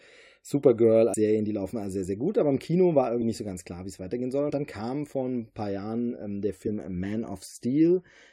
Supergirl als Serien, die laufen also sehr, sehr gut, aber im Kino war irgendwie nicht so ganz klar, wie es weitergehen soll. Und dann kam vor ein paar Jahren ähm, der Film Man of Steel.